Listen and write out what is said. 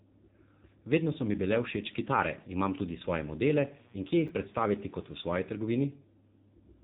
Vedno so mi bile všeč kitare, imam tudi svoje modele in kje jih predstaviti kot v svoji trgovini?